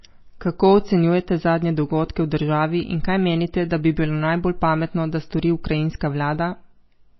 Kako ocenjujete zadnje dogodke v državi in kaj menite, da bi bilo najbolj pametno, da stori ukrajinska vlada?